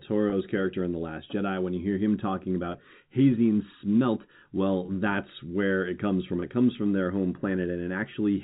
Toro's character in The Last Jedi, when you hear him talking about Haysian smelt, well, that's where it comes from. It comes from their home planet, and it actually